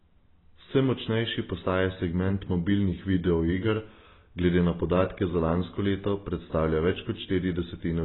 Vse močnejši postaja segment mobilnih videoiger, glede na podatke za lansko leto predstavlja več kot štiri desetine